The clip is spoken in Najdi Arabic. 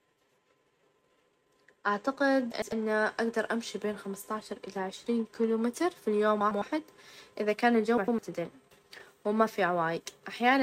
ا الدرجات الحرارة الأمثل خلال النهار تكون حوالي أربعة وعشرين إلى ستة وعشرين درجة مئوية؛ لإنها مريحة للنشاطات خارجية أما خلال